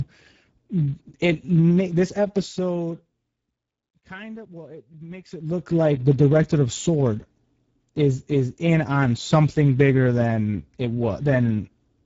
it made this episode kind of well it makes it look like the director of sword is is in on something bigger than it was than